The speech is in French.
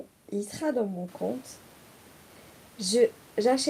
il sera dans mon compte. Je